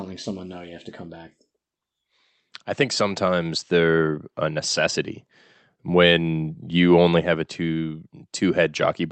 telling someone no you have to come back i think sometimes they're a necessity when you only have a two two head jockey